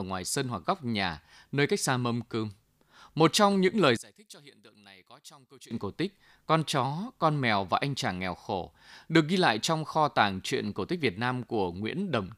ngoài sân hoặc góc nhà, nơi cách xa mâm cơm. Một trong những lời giải thích cho hiện tượng này có trong câu chuyện cổ tích Con chó, con mèo và anh chàng nghèo khổ được ghi lại trong kho tàng truyện cổ tích Việt Nam của Nguyễn Đồng